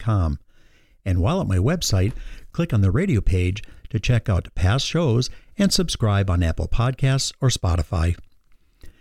And while at my website, click on the radio page to check out past shows and subscribe on Apple Podcasts or Spotify.